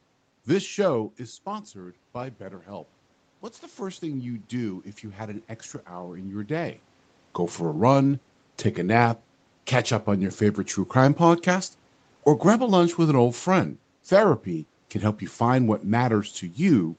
This show is sponsored by BetterHelp. What's the first thing you do if you had an extra hour in your day? Go for a run, take a nap, catch up on your favorite true crime podcast, or grab a lunch with an old friend? Therapy can help you find what matters to you